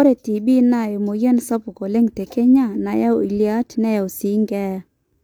ore tb naa emweyian sapuk oleng te kenya nayau ileyiat neyau sii keeya